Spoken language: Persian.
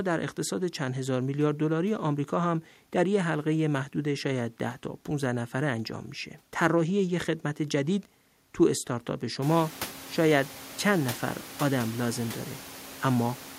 در اقتصاد چند هزار میلیارد دلاری آمریکا هم در یه حلقه محدود شاید 10 تا 15 نفره انجام میشه. طراحی یه خدمت جدید تو استارتاپ شما شاید چند نفر آدم لازم داره اما